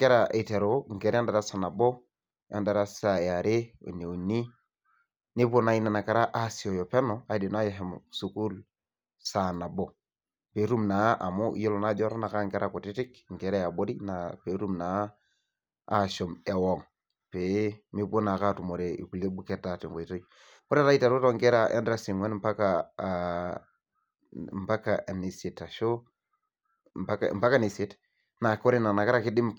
inkera iteru inkera endarasa nabo, endarasa e are, ene uni, nepwo naai be a kera aasiyo peno, apwo naai sukuul saa nabo peetum naa amu iyiolo ajo eton ake aa nkera kutiti, nkera e abori naa peetum naa aashom ewang pee mepwo naa ake atumore irkulie buketa tenkoitoi. Ore taa aiteru toonkera endarasa e ong'wan ompaka ene isiet ashu ompaka ene isiet naa ore nena kera